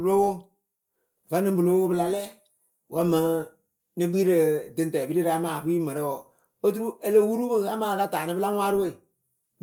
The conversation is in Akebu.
lo wo vǝnɨŋ pɨlo wo pɨ la lɛ wǝ mɨŋ. nɨ kpi rɨ dɨŋtǝpirɨrɛŋ amaa ewiyǝ mǝrǝ wɔɔ oturu o lo wuru pɨ amaa a la taanɨ pɨ la ŋwaarɨ we